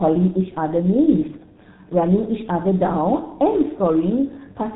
calling each other names running each other down and scoring